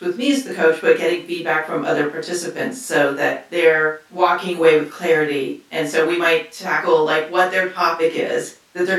with me as the coach, but getting feedback from other participants so that they're walking away with clarity. And so we might tackle like what their topic is that they're